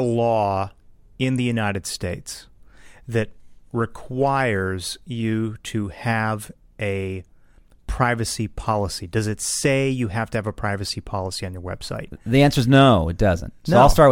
law in the United States that requires you to have a privacy policy? Does it say you have to have a privacy policy on your website? The answer is no, it doesn't. So no. I'll start